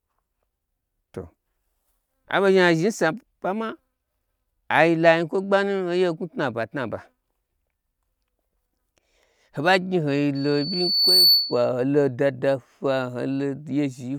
to aɓo zhni azhni n sapa, amma ai lo anyi kwogbanu aye ngnwu tnaba tnaba hoba gnyi hoi lo ɓynkwoi fwa hoi lo dada fwa holo